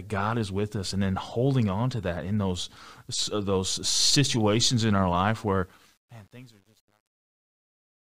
that God is with us, and then holding on to that in those those situations in our life where, man, things are just not not going